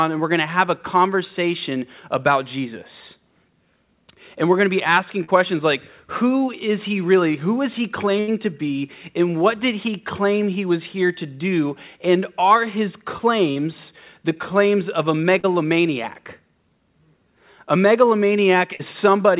and we're going to have a conversation about Jesus. And we're going to be asking questions like, who is he really? Who is he claiming to be? And what did he claim he was here to do? And are his claims the claims of a megalomaniac? A megalomaniac is somebody